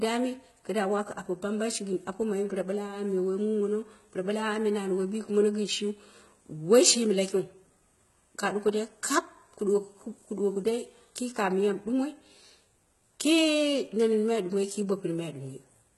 kɨda mi? Kɨ da aka ape bambama gɨn apomaiu bɨla ɓale ah mui mu monou, ɓila ɓale a mono woi bikinnono gɨn shiiu. Woi shimi lakiu ka ɗuko dai kaap kaɗuwo kii ka miya mi ɗumoi ki nonɨng mai ɗumoi ki bopinmai ɗumoi.